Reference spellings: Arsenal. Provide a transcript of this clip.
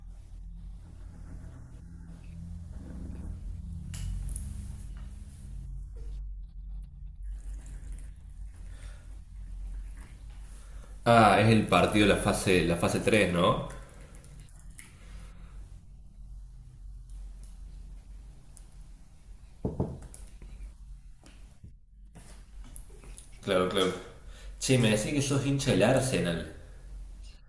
Ah, es el partido, de la fase, la fase tres ¿no? Claro, claro. Che, me decís que sos hincha del Arsenal